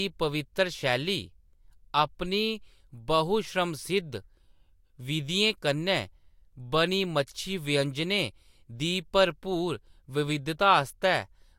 पवित्तर शैली अपनी बहुश्रमसिद्ध विधियें कन्नै बनी मच्छी व्यंजनें दी भरपूर विविधता आस्तै